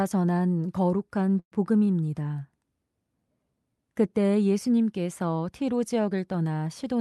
전한 거룩한 복음입니다. 그때 예수님께서 티로 지역을 떠나 시돈을